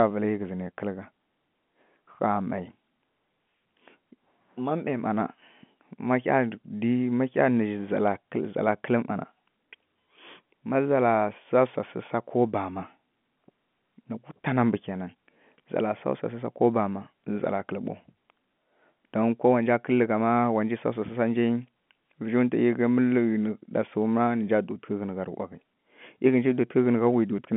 na kǝlgha gha mǝyǝ ma mǝyǝ ma na ma hyi nǝ zala kǝl na sasa swa sasa ko bama na wutan mbǝ kina zala kǝl mbu ma kǝlgha nǝ nja sasa nja mǝghǝ mǝl na ɗasima mba duwtǝghǝnǝ kǝl gha waghǝ mǝ ghǝnji duwtǝghǝw wǝ duwtǝghtǝ